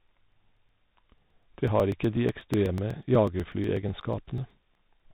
Det har ikke de ekstreme jagerflyegenskapene.